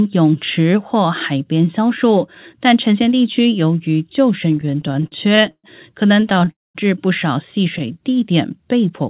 泳池或海边消暑，但城县地区由于救生员短缺，可能导致不少戏水地点被迫